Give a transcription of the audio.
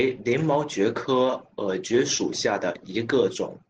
鳞毛蕨科耳蕨属下的一个种。